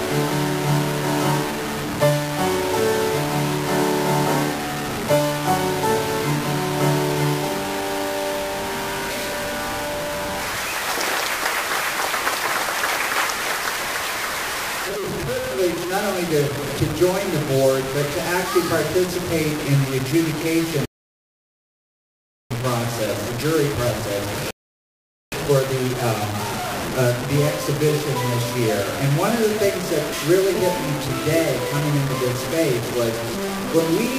it was privileged not only to, to join the board, but to actually participate in the adjudication process, the jury process, for the, um, uh, the exhibition this year. And one of the things that really hit me today coming into this space was when we,